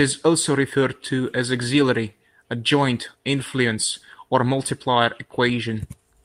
is also referred to as "auxiliary", "adjoint", "influence", or "multiplier equation".